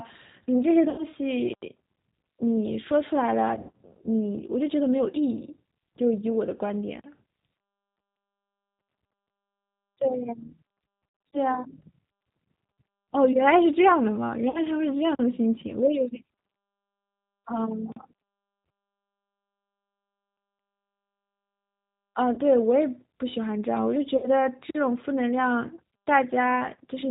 你这些东西你说出来了，你我就觉得没有意义。就以我的观点，对呀，对呀，哦，原来是这样的嘛，原他们是这样的心情，我以为，嗯啊，对，我也不喜欢这样，我就觉得这种负能量，大家就是